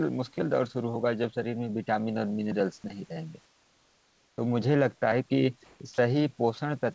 मुश्किल दौर शुरू होगा जब शरीर में विटामिन और मिनरल्स नहीं रहेंगे तो मुझे लगता है कि सही पोषण